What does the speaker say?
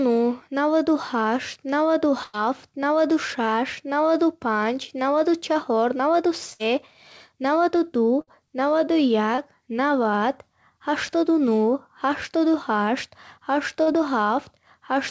нӯҳ, наваду ҳашт, наваду ҳафт, наваду шаш, наваду панҷ, наваду чаҳор, наваду се, наваду ду, наваду як, навад, ҳаштоду нӯҳ, ҳаштоду ҳашт, ҳаштоду ҳафт,